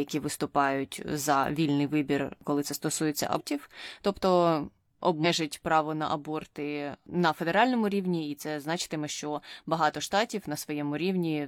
які виступають за вільний вибір, коли це стосується абортів, тобто обмежить право на аборти на федеральному рівні, і це значитиме, що багато штатів на своєму рівні